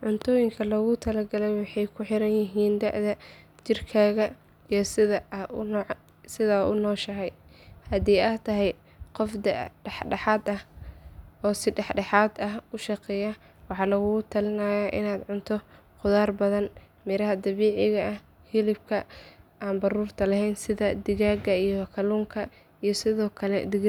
Cuntooyinka lagugula taliyo waxay ku xiran yihiin da’daada, jirkaaga iyo sida aad u nooshahay. Haddii aad tahay qof da’ dhexaad ah oo si dhexdhexaad ah u shaqeeya, waxaa lagugula talinayaa inaad cunto khudaar badan, miraha dabiiciga ah, hilibka aan baruurta lahayn sida digaagga iyo kalluunka, iyo sidoo kale